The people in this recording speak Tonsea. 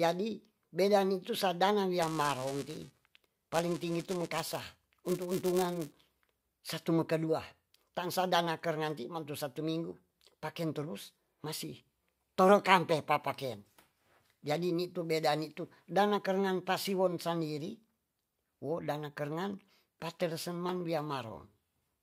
jadi bedanyetu sadana wimaronti paling tinggi itu makasa untu-untungan satu mukadua tangsadana karnganti metesatu minggu pakean turus masi torokampe papaken jadinitu bedanitu dangagrengan pasiwon sandiri wodana grengan patersamengan wimaro.